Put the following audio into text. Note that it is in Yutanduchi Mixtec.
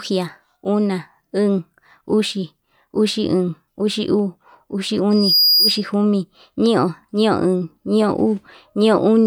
uxia, ona, óón, uxi, uxi oon, uxi uu, uxi oni, uxi komi, ñeon, ñeon oon, ñeon uu, ñeon oni,